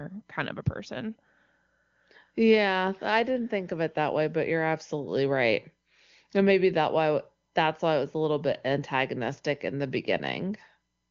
kind of a person. Yeah, I didn't think of it that way, but you're absolutely right. And maybe that why that's why it was a little bit antagonistic in the beginning.